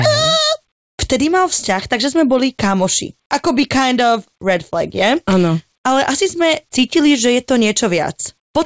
Á! vtedy mal vzťah, takže sme boli kamoši. Akoby kind of red flag, je? Yeah? Áno. Ale asi sme cítili, že je to niečo viac.